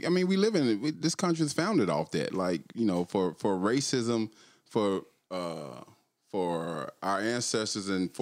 I mean, we live in it. This country is founded off that, like you know, for for racism, for uh, for our ancestors and for